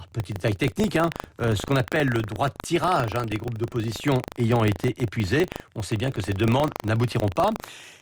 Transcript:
Alors petit détail technique, hein, ce qu'on appelle le droit de tirage hein, des groupes d'opposition ayant été épuisés, on sait bien que ces demandes n'aboutiront pas.